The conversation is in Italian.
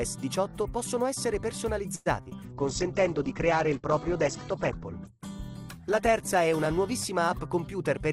18 possono essere personalizzati, consentendo di creare il proprio desktop Apple. La terza è una nuovissima app computer per